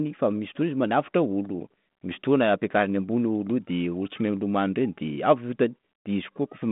zany! fa misy fotoany izy manavotra olo, misy fotoana ampiakariny ambony olo io de olo tsy mahay milomano reny de avotany, izy koa fa